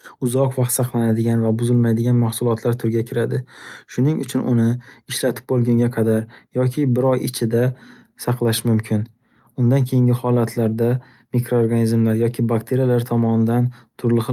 uzoq vaqt saqlanadigan va buzilmaydigan mahsulotlar turga kiradi, shuning uchun uni ishlatib boʻlgunga qadar yoki bir oy ichida saqlash mumkin. Undan keyingi holatlarda mikroorganizmlar yoki bakteriyalar tomonidan turli